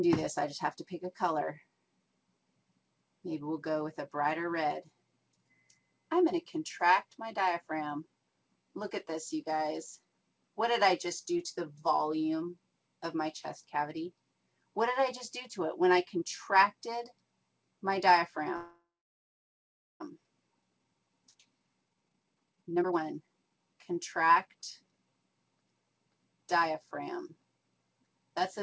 do this, I just have to pick a color. Maybe we'll go with a brighter red. I'm going to contract my diaphragm. Look at this, you guys. What did I just do to the volume of my chest cavity? What did I just do to it when I contracted my diaphragm? Number one, contract diaphragm. That says